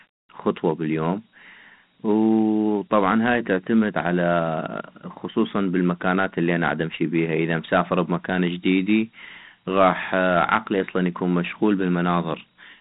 خطوة باليوم ، وطبعا هاي تعتمد على خصوصا بالمكانات الي انا عدمشي بيها، اذا مسافر بمكان جديدي غاح عقلي اصلا غاح يكون مشغول بالمناظر